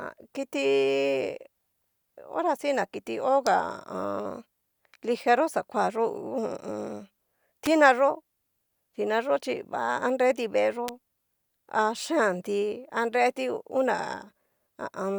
kiti. hora si que ña kiti hoga, lijero xakoa yó ngu, ho o on. tinayó, tinayó chí va anreti veeyó ha yiantí, a reti una ha a an.